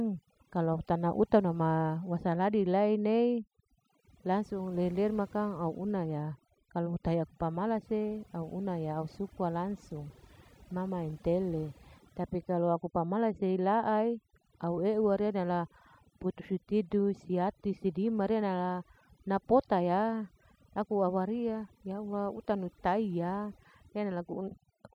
kalu utana utanu ma wasaladi ilei nei langsung lerler ma kang auna ya, kalu utaya aku pamalas'e, au una ya au sukwa langsung, ma ma intele tapi kalu aku pamalas'e la ai au eu warene la putus sutidu, siati sidima re'ena la napota ya, laku au araiya, yallah utanu taya, e'ena laku